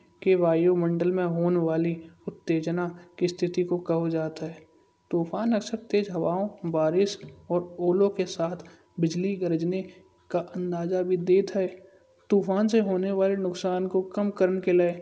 के वायुमंडल में होने वाली उत्तेजना की स्थिति को कहा जाता है। तूफान अक्सर तेज हवाओं, बारिश और ओलों के साथ बिजली गरजने का अंदाज़ा भी देता है। तूफान से होने वाले नुकसान को कम करने के लिए